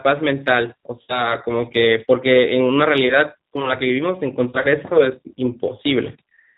paz mental. O sea, como que, porque en una realidad como la que vivimos, encontrar eso es imposible.